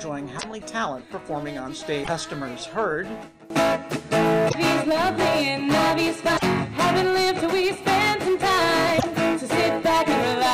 enjoying family talent performing on stage. Customers heard. Well,